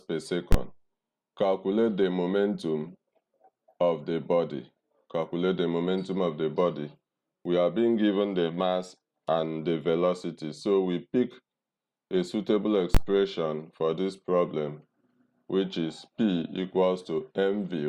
per second. Calculate the momentum of the body. Calculate the momentum of the body. We are being given the mass and the velocity. So we pick a suitable expression for this problem, which is P equals to mv,